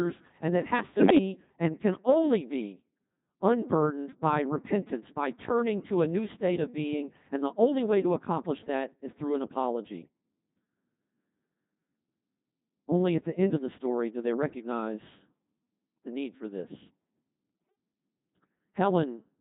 and that has to be and can only be unburdened by repentance, by turning to a new state of being. And the only way to accomplish that is through an apology. Only at the end of the story do they recognize the need for this. Helen